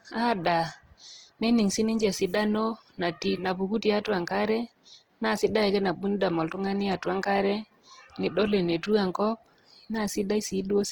aadaa, nening sii ninche esidano natii napuku tiatua enkare, naa sidai ake nabo indam iltung'ani atua enkare, niidol enetiu enkop naa sidai sii duo